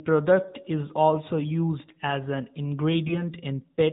product is also used as an ingredient in pet